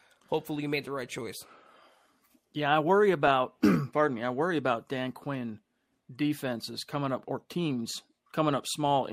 hopefully you made the right choice. Yeah, I worry about, pardon me, I worry about Dan Quinn defenses coming up or teams coming up small in